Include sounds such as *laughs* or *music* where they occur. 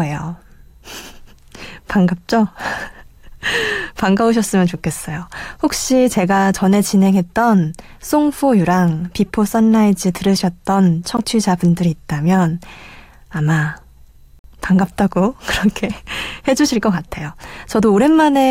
거예요. *laughs* 반갑죠? *laughs* 반가우셨으면 좋겠어요. 혹시 제가 전에 진행했던 송포유랑 비포 선라이즈 들으셨던 청취자분들이 있다면 아마 반갑다고 *laughs* 그렇게 해주실 것 같아요. 저도 오랜만에